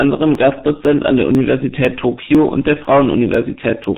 anderem Gastdozent an der Universität Tokio und der Frauenuniversität